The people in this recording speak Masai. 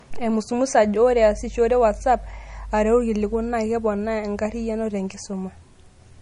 Aimusumus ajo ore aasishore whatsapp areu irkiliku, naa keponaa enkariyan te nkisuma.